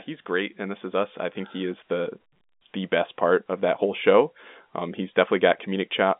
he's great, and this is us. I think he is the the best part of that whole show. Um, he's definitely got comedic